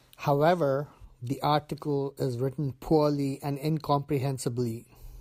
However, the article is written poorly and incomprehensibly.